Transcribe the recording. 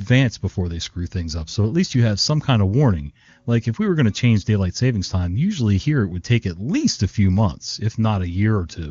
advance before they screw things up, so at least you have some kind of warning. Like, if we were going to change daylight savings time, usually here it would take at least a few months, if not a year or two.